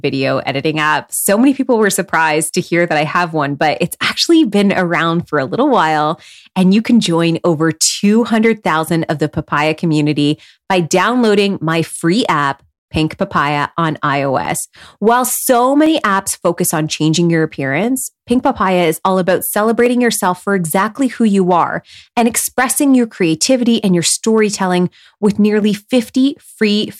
video editing app? So many people were surprised to hear that I have one, but it's actually been around for a little while. And you can join over 200,000 of the papaya community by downloading my free app Pink Papaya on iOS. While so many apps focus on changing your appearance, Pink Papaya is all about celebrating yourself for exactly who you are and expressing your creativity and your storytelling with nearly 50 free